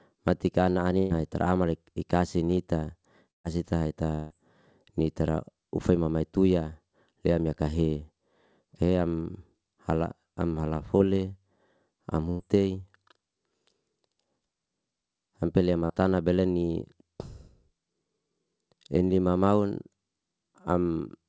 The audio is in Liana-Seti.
matika anin nayit tera amrik akasih nita, kasita ta nitara ufei maimatuya, liam yaka he- he am halafole am huttei ampile matana belanni enlima maun, am